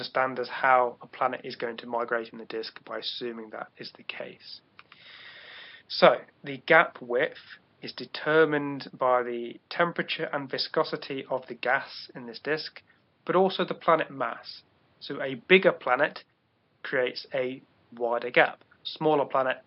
understand as how a planet is going to migrate in the disk by assuming that is the case. So the gap width is determined by the temperature and viscosity of the gas in this disk, but also the planet mass. So a bigger planet creates a wider gap, smaller planet,